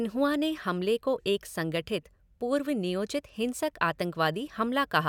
Xinhua ने हमले को एक संगठित, पूर्व नियोजित हिंसक आतंकवादी हमला कहा।